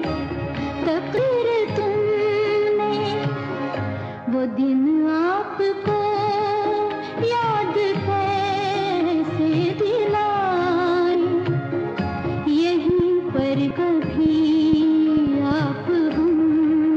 तकदीर तुमने वो दिन आपको याद कैसे दिलाए यहीं पर कभी आप हमसे